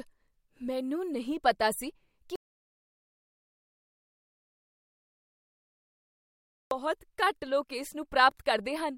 ਮੈਨੂੰ ਨਹੀਂ ਪਤਾ ਸੀ ਕੀ ਬਹੁਤ ਘੱਟ ਲੋਕ ਇਸ ਨੂੰ ਪ੍ਰਾਪਤ ਕਰਦੇ ਹਨ